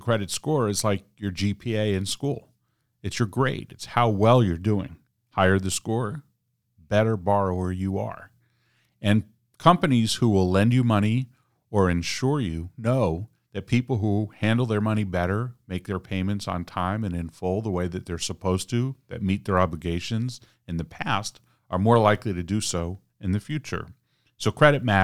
credit score as like your GPA in school. It's your grade, it's how well you're doing. Higher the score, better borrower you are. And companies who will lend you money or insure you know that people who handle their money better, make their payments on time and in full the way that they're supposed to, that meet their obligations in the past, are more likely to do so in the future. So credit